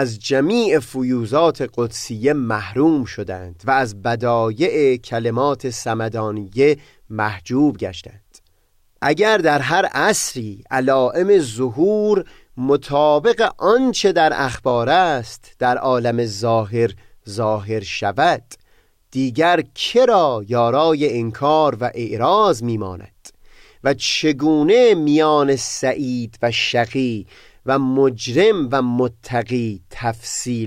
از جمیع فیوزات قدسیه محروم شدند و از بدایع کلمات سمدانیه محجوب گشتند اگر در هر عصری علائم ظهور مطابق آنچه در اخبار است در عالم ظاهر ظاهر شود دیگر کرا یارای انکار و اعراض میماند و چگونه میان سعید و شقی و مجرم و متقی تفصیل